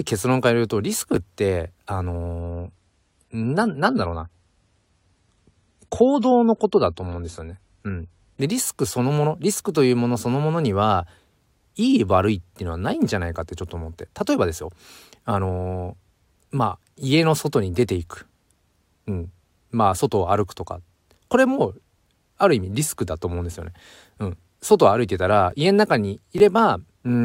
り結論から言うと、リスクって、あのー、な、なんだろうな。行動のことだと思うんですよね。うん。で、リスクそのもの、リスクというものそのものには、いい悪いっていうのはないんじゃないかってちょっと思って。例えばですよ。あのー、まあ、家の外に出ていく。うん。まあ、外を歩くとか。これも、ある意味リスクだと思うんですよね。うん。外を歩いてたら家の中にいればう